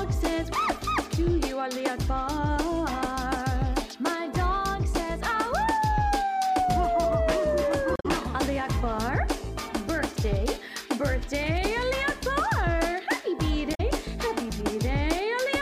Akbar. Birthday, birthday, Ali Akbar. Happy B-Day, happy B-Day, Ali